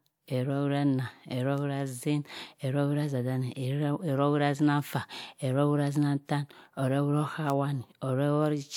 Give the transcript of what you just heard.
eruuphwira annah eruphwira zien eruphwira azahdani eruphwiriazienanfaa eruphwiria naanttaan eruphwira okhawani eruphworichi,